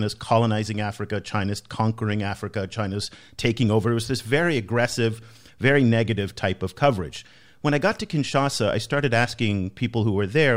colonizing Africa, China's conquering Africa, China's taking over. It was this very aggressive, very negative type of coverage. When I got to Kinshasa, I started asking people who were there,